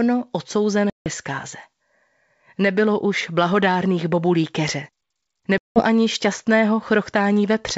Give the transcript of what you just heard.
odsouzen zkáze. Nebylo už blahodárných bobulí keře. Nebylo ani šťastného chrochtání vepře.